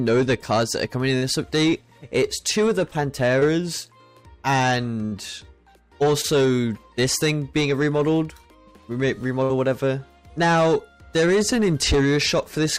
know the cars that are coming in this update. It's two of the Panteras, and also this thing being a remodeled, remodel whatever. Now, there is an interior shot for this